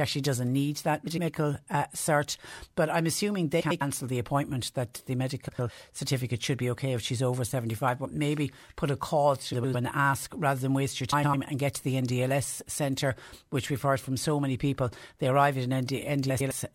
actually doesn't need that medical uh, cert. But I'm assuming they cancel the appointment that the medical certificate should be okay if she's over 75. But maybe put a call through them and ask rather than waste your time and get to the NDLS centre, which we've heard from so many people. They arrive at an ND, NDLS